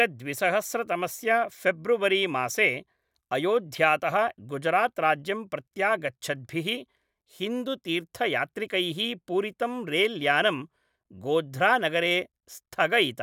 द्व्यधिकद्विसहस्रतमस्य February मासे अयोध्यातः गुजरात् राज्यं प्रत्यागच्छद्भिः हिन्दुतीर्थयात्रिकैः पूरितं रैल्यानं गोध्रानगरे स्थगयितम्।